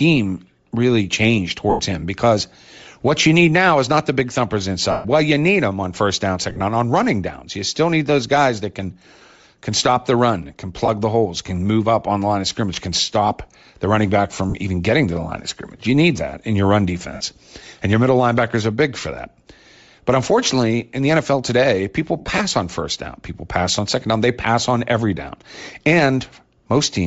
scheme really changed towards him because what you need now is not the big thumpers inside. Well, you need them on first down, second down, on running downs. You still need those guys that can can stop the run, can plug the holes, can move up on the line of scrimmage, can stop the running back from even getting to the line of scrimmage. You need that in your run defense. And your middle linebackers are big for that. But unfortunately, in the NFL today, people pass on first down, people pass on second down, they pass on every down. And most